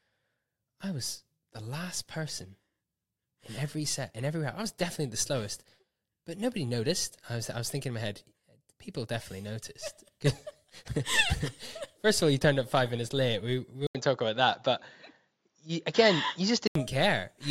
I was the last person in every set, in every round. I was definitely the slowest, but nobody noticed. I was, I was thinking in my head, people definitely noticed. First of all, you turned up five minutes late. We we won't talk about that. But you, again, you just didn't care. You